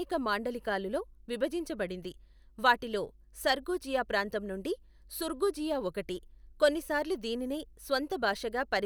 మాండలికాలులో విభజించబడింది, వాటిలో సర్గుజియా ప్రాంతం నుండి సుర్గుజియా ఒకటి, కొన్నిసార్లు దీనినే స్వంత భాషగా